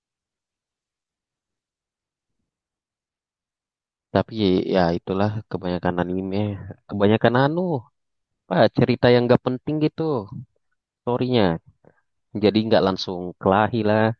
Tapi ya itulah kebanyakan anime. Kebanyakan anu, apa, cerita yang gak penting gitu storynya. Jadi nggak langsung kelahi lah.